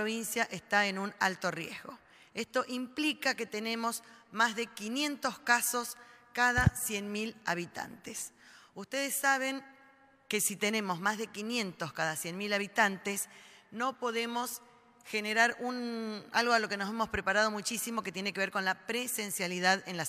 provincia está en un alto riesgo. Esto implica que tenemos más de 500 casos cada 100.000 habitantes. Ustedes saben que si tenemos más de 500 cada 100.000 habitantes, no podemos generar algo a lo que nos hemos preparado muchísimo que tiene que ver con la presencialidad en las